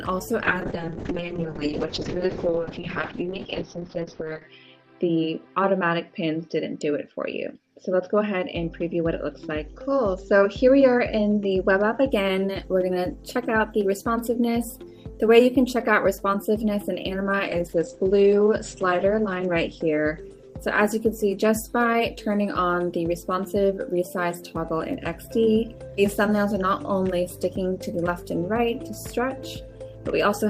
also add them manually, which is really cool if you have unique instances where the automatic pins didn't do it for you. So let's go ahead and preview what it looks like. Cool, so here we are in the web app again. We're gonna check out the responsiveness. The way you can check out responsiveness in Anima is this blue slider line right here. So as you can see, just by turning on the responsive resize toggle in XD, these thumbnails are not only sticking to the left and right to stretch, but we also